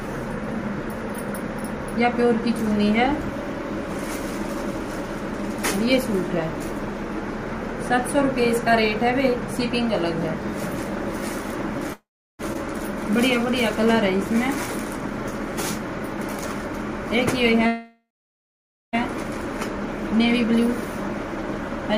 या प्योर की चुनी है ये सूट है सात सौ रुपये इसका रेट है भाई शिपिंग अलग है बढ़िया बढ़िया कलर है इसमें एक ये है नेवी ब्लू और